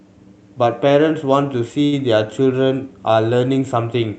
but parents want to see their children are learning something